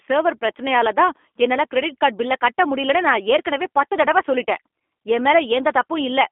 Server பிரச்சனையால தான் என்னால கிரெடிட் கார்டு பில்ல கட்ட முடியலனு நான் ஏற்கனவே பத்து தடவ சொல்லிட்டேன். என் மேல எந்த தப்பும் இல்ல.